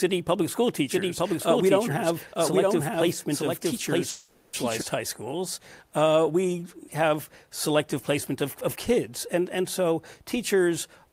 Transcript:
City public school teachers. Uh, we don't have selective placement of teachers specialized high schools. Uh, we have selective placement of, of kids. And, and so teachers